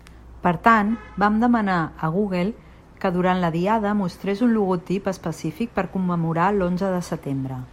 Per tant, vam demanar a Google que durant la Diada mostrés un logotip específic per commemorar l'onze de setembre.